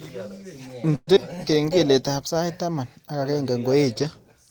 Indene kengeletab sait taman ak agenge ngoeche